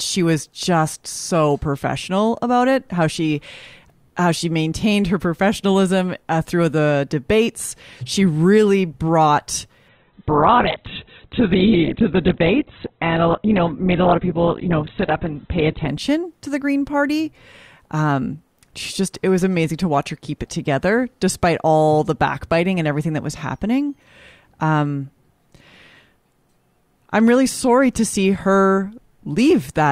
she was just so professional about it. How she how she maintained her professionalism uh, through the debates. She really brought brought it to the to the debates and uh, you know made a lot of people you know sit up and pay attention to the Green Party. Um, just it was amazing to watch her keep it together despite all the backbiting and everything that was happening. Um, I'm really sorry to see her leave that